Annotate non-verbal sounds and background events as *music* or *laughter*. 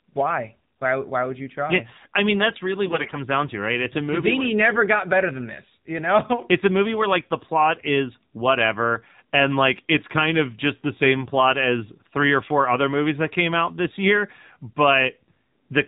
why? Why, why would you try? Yeah, I mean that's really what it comes down to, right? It's a movie. Savini where, never got better than this, you know. *laughs* It's a movie where like the plot is whatever, and like it's kind of just the same plot as three or four other movies that came out this year, but the